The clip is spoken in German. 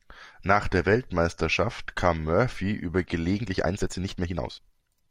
Nach der Weltmeisterschaft kam Murphy über gelegentliche Einsätze nicht mehr hinaus.